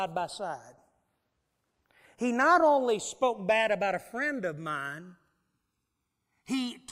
by side. He not only spoke bad about a friend of mine, he,